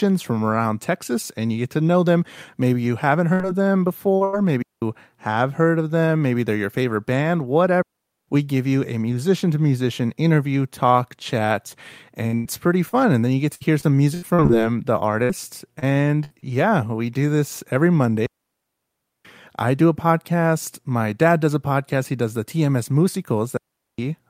from around Texas and you get to know them. Maybe you haven't heard of them before, maybe you have heard of them, maybe they're your favorite band, whatever. We give you a musician to musician interview, talk, chat, and it's pretty fun. And then you get to hear some music from them, the artists. And yeah, we do this every Monday, I do a podcast. My dad does a podcast. He does the TMS Musicals see